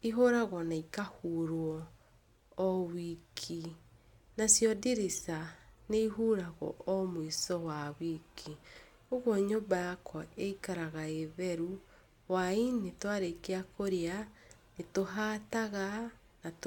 ihũragwo na ikahurwo o wiki. Nacio ndirica nĩ ihuragwo o mũico wa wiki, ũguo nyũmba yakwa ĩikaraga ĩ theru. Hũa-inĩ twarĩkia kũrĩa nĩ tũhataga na